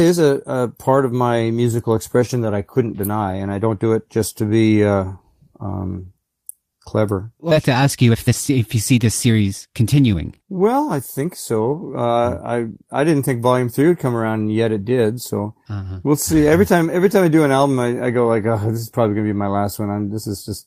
is a, a part of my musical expression that I couldn't deny, and I don't do it just to be uh, um, clever. Well, like to ask you if this if you see this series continuing. Well, I think so. Uh, I I didn't think Volume Three would come around, and yet it did. So uh-huh. we'll see. Every time every time I do an album, I, I go like, oh, this is probably going to be my last one. I'm this is just